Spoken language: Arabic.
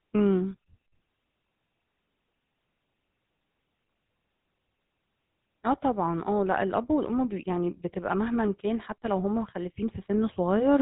إمم. اه طبعا اه لا الاب والام بي يعني بتبقى مهما كان حتى لو هم مخلفين في سن صغير